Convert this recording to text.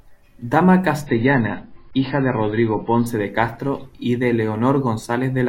Dama castellana, hija de Rodrigo Ponce de Castro y de Leonor González de